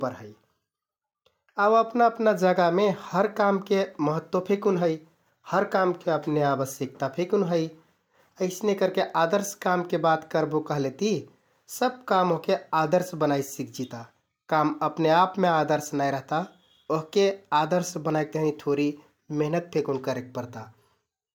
है आउ अपना अपना जगहमे हर कामके महत्व फेकुन है । हर कामके अपने आवश्यकता फेकुन है । अइसने करके आदर्श कामके बात करबो कहलेति सब काम ओहके आदर्श बनाइ सिकजिता । काम अपने आपमे आदर्श नाइ रहता ओहके आदर्श बनाइक तहनि थोरि मेहनत फेकुन करेक परता ।